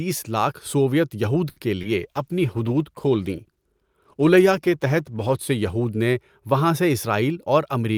تیس لاکھ سویت یہود کے لیے اپنی حدود کھول دیں، عُلیَہ کے تحت بہت سے یہود نے وہاں سے اسرائیل اور